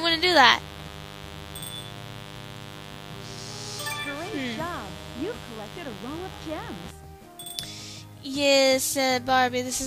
wouldn't do that. Great hmm. job. You've collected a row of gems. Yes, uh, Barbie, this